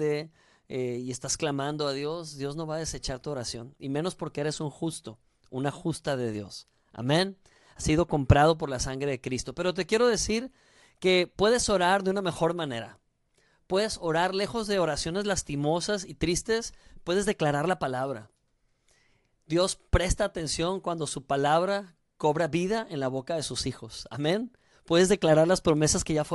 eh, y estás clamando a Dios, Dios no va a desechar tu oración, y menos porque eres un justo, una justa de Dios. Amén ha sido comprado por la sangre de Cristo. Pero te quiero decir que puedes orar de una mejor manera. Puedes orar lejos de oraciones lastimosas y tristes, puedes declarar la palabra. Dios presta atención cuando su palabra cobra vida en la boca de sus hijos. Amén. Puedes declarar las promesas que ya